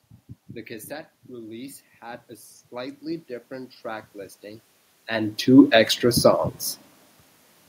The cassette release had a slightly different track listing and two extra songs.